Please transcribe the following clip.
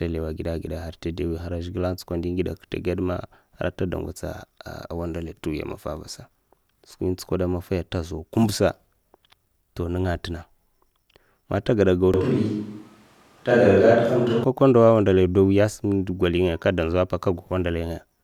lèwè a gide gide hara ta de mwi an zhigilè an'tsuko ndi'gidè ta gèdè ma ata ngots a wandalai nte wiya maffa avasa, skwi n'tskowda a maffai anta zo kumba sa to nenga ntena man nta gada gau ntebi nta gada gata kam ko ndawa an wandalai ba dwo wiya asam golai ngaya nzowa apa aka gau wandalai ngaya